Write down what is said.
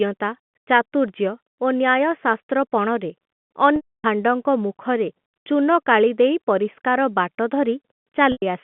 ବିଜ୍ଞତା, ଚାତୁର୍ଯ୍ୟ ଓ ନ୍ୟାୟଶାସ୍ତ୍ର ପଣରେ ଅନ୍ୟ ଭାଣ୍ଡଙ୍କ ମୁଖରେ ଚୂନକାଳି ଦେଇ ପରିଷ୍କାର ବାଟ ଧରି ଚାଲି